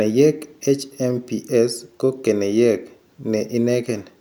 Keneyeek HMBS ko keneyeek ne inegen